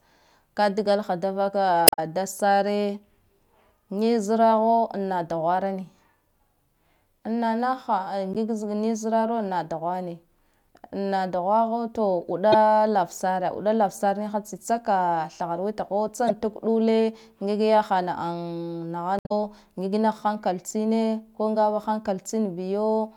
ka dglaha da vaka dadasare ni zraho ana duhwara niya an na nahha ai ngig ni zraro na duhwa ni an na duhwaho to uɗa lav sare uɗa lavsare niha tsitsaka thahar witho tsa tuk ɗule ngig yahana an nahanaho ngig naha han kaltsine ko gaba hankal tsin biyo